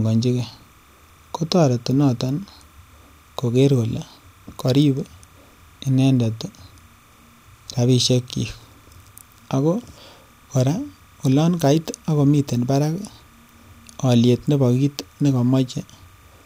Kotoreti noton koker kole korib inendet rabisiekyik ago kora olon kait ak komiten barak oliet nebo kit nekomoche,